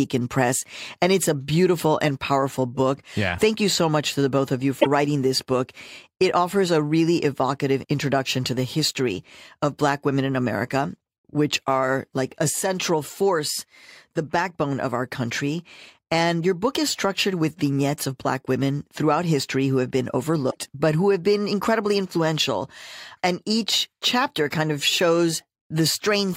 Beacon Press, and it's a beautiful and powerful book. Yeah. Thank you so much to the both of you for writing this book. It offers a really evocative introduction to the history of Black women in America which are like a central force, the backbone of our country. And your book is structured with vignettes of Black women throughout history who have been overlooked, but who have been incredibly influential. And each chapter kind of shows the strength